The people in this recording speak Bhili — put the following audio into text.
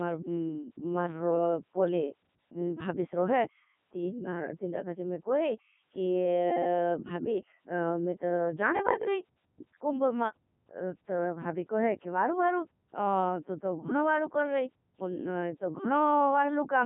पोले भाबी। से रहे ती मारे तुलसी में कोई कि भाबी मैं तो जाने बाज रही कुम्ब। मातान तो भाबी कोई कि वारू वारू तो तो गुणवारू कर रही तो। गुणवारू काम